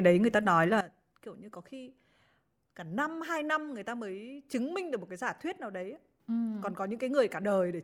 đấy người ta nói là kiểu như có khi cả năm hai năm người ta mới chứng minh được một cái giả thuyết nào đấy ừ. còn có những cái người cả đời để